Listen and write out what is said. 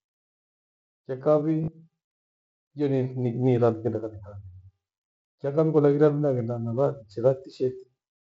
Chakawi, hiyo ni iraa nighenda kanisani. Chakawi kole naghaghire handu na ghenda naro nichiraa tisheti